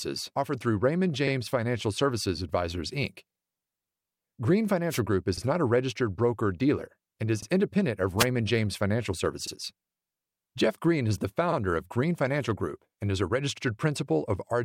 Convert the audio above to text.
offered through Raymond James Financial Services Advisors Inc. Green Financial Group is not a registered broker dealer and is independent of Raymond James Financial Services. Jeff Green is the founder of Green Financial Group and is a registered principal of